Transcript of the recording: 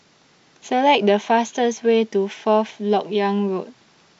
Select The fastest Way to Fourth Lok Yang Road